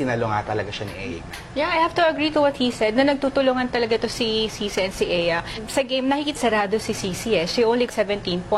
sinalo nga talaga siya ni Aya game. Yeah, I have to agree to what he said na nagtutulungan talaga to si CC and si Aya. sa game, nakikita sarado si CC eh. She only 17